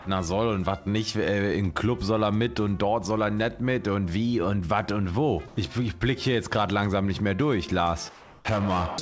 soll und was nicht? Äh, Im Club soll er mit und dort soll er nicht mit und wie und was und wo? Ich, ich blicke hier jetzt gerade langsam nicht mehr durch, Lars. Hör mal. Ich